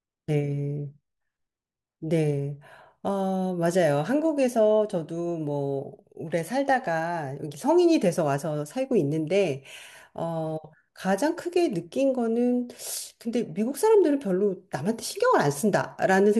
네. 네. 아, 맞아요. 한국에서 저도 뭐, 오래 살다가 여기 성인이 돼서 와서 살고 있는데, 어, 가장 크게 느낀 거는, 근데 미국 사람들은 별로 남한테 신경을 안 쓴다라는